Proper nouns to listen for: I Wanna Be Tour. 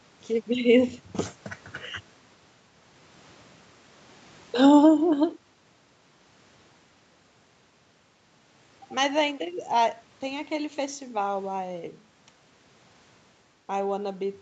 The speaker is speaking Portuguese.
que veio. Mas ainda ah, tem aquele festival lá, é, I Wanna Be